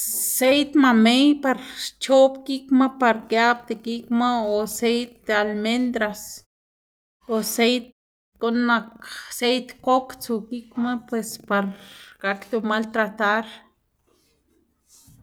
seit mamey par c̲h̲oꞌb gikma, par giabda gikma, o seit almendras o seit guꞌn nak seit kok tsu gikma pues par gakdu maltratar.